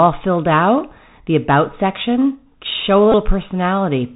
all filled out? The About section? Show a little personality,